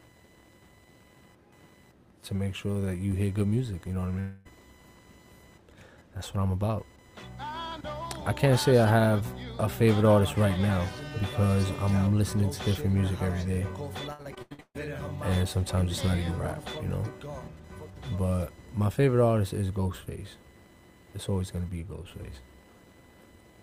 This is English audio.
to make sure that you hear good music, you know what I mean? That's what I'm about. I can't say I have a favorite artist right now because I'm listening to different music every day, and sometimes it's not even rap, you know. But my favorite artist is Ghostface. It's always gonna be Ghostface.